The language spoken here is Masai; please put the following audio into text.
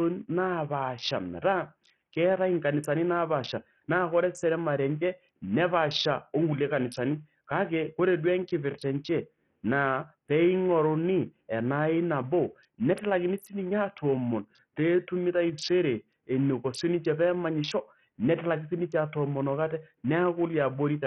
napaasha metaabkeetai nkanisani napaasha metaa ore eseremare enye nepasha onkulie kanisanikake ore duo enkipirta enye naa peingoruni enaai nabo netilakini sinye atomon peetumi taisere eniko ninche pemanyisho netilaki sinche atomon neaku leabori